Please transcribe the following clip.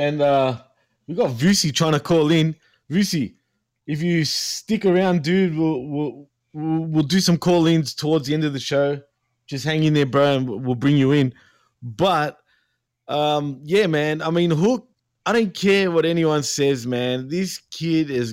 and uh we got Vusi trying to call in. Vusi, if you stick around, dude, we'll we'll, we'll do some call ins towards the end of the show just hang in there, bro, and we'll bring you in. But um, yeah, man. I mean, Hook. I don't care what anyone says, man. This kid has